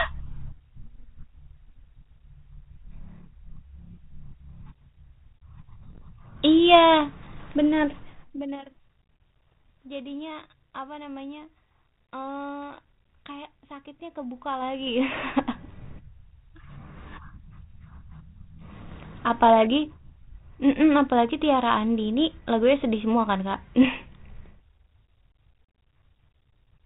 Iya, bener, bener. Jadinya apa namanya? eh kayak sakitnya kebuka lagi. apalagi Mm-mm, apalagi Tiara Andi ini lagunya sedih semua kan kak